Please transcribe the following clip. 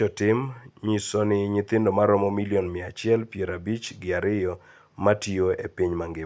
otim nyiso ni nyithindo maromo milion mia achiel pier abich gi ariyo matiyo e piny mangima.